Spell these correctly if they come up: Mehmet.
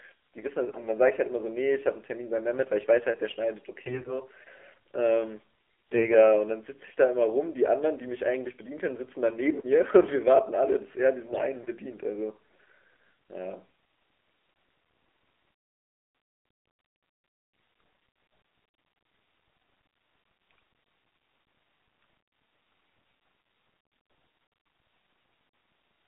Die wissen, das- und dann sage ich halt immer so, nee, ich habe einen Termin bei Mehmet, weil ich weiß halt, der schneidet okay so. Ähm, Digga, und dann sitze ich da immer rum, die anderen, die mich eigentlich bedienen können, sitzen dann neben mir und wir warten alle, dass er diesen einen bedient. Also, ja.